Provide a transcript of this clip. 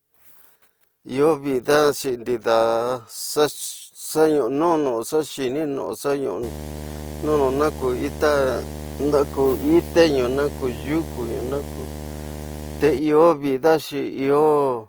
Xin ndida xa ñunu sonu, xa xininu oxa ñunun no na nxu ita nda ku ite nu, ñaku yuxunu, te iyo vida xi iyo